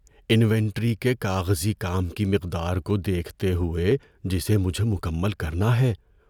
inventory کے کاغذی کام کی مقدار کو دیکھتے ہوئے جسے مجھے مکمل کرنا ہے،